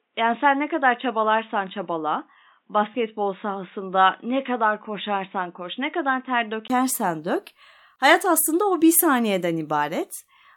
yani sen ne kadar çabalarsan çabala, basketbol sahasında ne kadar koşarsan koş, ne kadar ter dökersen dök, hayat aslında o bir saniyeden ibaret.